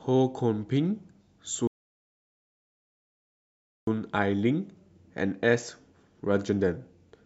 Ho Kwon Ping Soon Ai Ling and S Rajendran